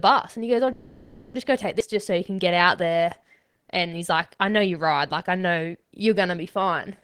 bus. And he goes, I'll oh, just go take this just so you can get out there. And he's like, I know you ride. Like, I know you're going to be fine.